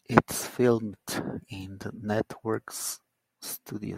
It is filmed in the network's studios